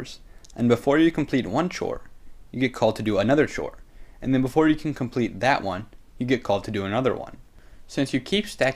and before you complete one chore, you get called to do another chore, and then before you can complete that one, you get called to do another one. Since you keep stacking